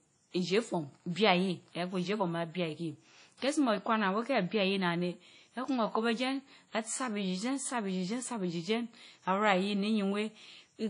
ijiiform bia iyii, ekun ijiiform abia ikii keh sumor kwana weh keh bia iyii nnaan neh, ekun ekorb ejien esarb iyiie jien, esarb izii jien, esarb izii ijien araa iyii neh iyiin weh